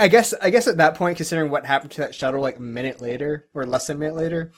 I, guess I guess at that point, considering what happened to that shuttle like a minute later or less than a minute later,